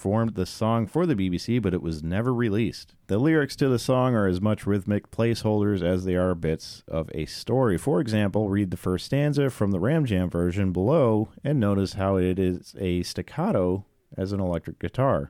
performed the song for the BBC, but it was never released. The lyrics to the song are as much rhythmic placeholders as they are bits of a story. For example, read the first stanza from the Ram Jam version below and notice how it is a staccato as an electric guitar.